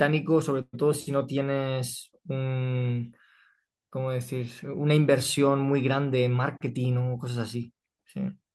titánico, sobre todo si no tienes un ¿cómo decir? Una inversión muy grande en marketing o cosas así. Sí.